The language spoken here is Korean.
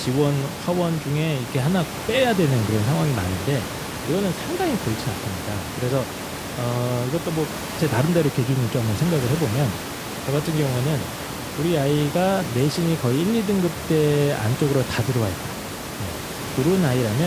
지원, 화원 중에 이렇게 하나 빼야 되는 그런 상황이 많은데 이거는 상당히 골치 아픕니다. 그래서 어 이것도 뭐 제 나름대로 기준을 좀 한번 생각을 해보면 저 같은 경우에는 우리 아이가 내신이 거의 1, 2등급 대 안쪽으로 다 들어와 있다. 예. 그런 아이라면